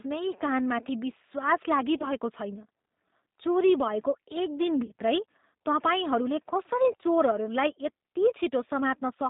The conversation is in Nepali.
आफ्नै कानमाथि विश्वास लागिरहेको छैन। चोरी भएको एक दिनभित्रै तपाईँहरूले कसरी चोरहरूलाई यति छिटो समात्न